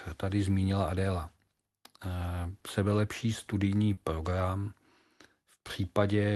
tady zmínila Adéla, eh, sebelepší studijní program v případě,